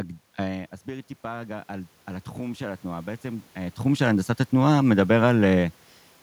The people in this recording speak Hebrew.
אסביר טיפה על, על התחום של התנועה. בעצם, תחום של הנדסת התנועה מדבר על